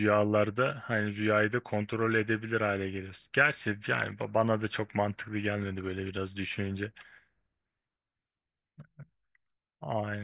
rüyalarda hani rüyayı da kontrol edebilir hale geliyorsun. Gerçi yani ba- bana da çok mantıklı gelmedi böyle biraz düşününce. Aynen.